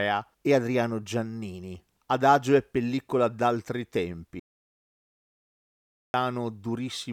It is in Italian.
e Adriano Giannini. Adagio è pellicola d'altri tempi, metropolitano durissimo